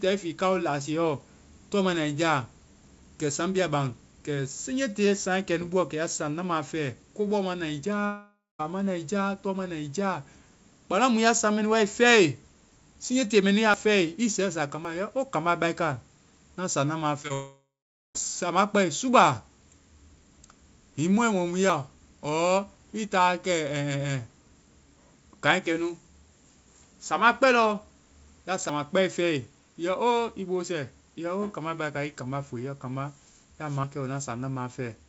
taa i ke kao lasiiɛɔ tɔ ma na i ja. Kɛ saŋ bi a baŋ. Kɛ senje tee saŋ mɛ nu buɔ kɛ ya saŋ nama fɛ. Ko bɔ ma na i jáa, faa ma na i jaa, problem ma na i jaa. Kpaŋ lɔɔ mu ya saŋ mɛ nu fɛe, siŋje tee mɛ nu ya fɛe, i sɛsaa kambá la, o, kambá baika. Na saŋ nama fɛo. Samaa kpɛe, suuba, hiŋi mɔɛmɔ mu i ya <english-or> i ta wa kɛ kaŋɛ kɛ nu, samaa kpɛe lɔɔ. Ya samãa kpɛe fɛe, i yɔ o, i bo sɛ, i yɔ o, kambá i kambá fuue, kambá, yaa ma wa kɛ o. Na saŋ nama fɛ.